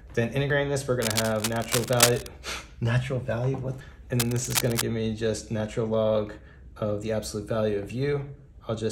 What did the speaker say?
Then integrating this, we're gonna have natural value, natural value, what? And then this is gonna give me just natural log of the absolute value of u I'll just